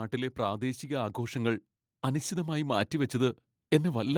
നാട്ടിലെ പ്രാദേശിക ആഘോഷങ്ങൾ അനിശ്ചിതമായി മാറ്റിവച്ചത് എന്നെ വല്ലാതെ